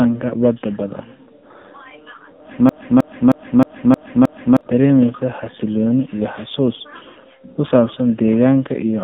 dhaqanka dad badan. dareemeysaa xasillooni iyo xusuus ku saabsan deegaanka iyo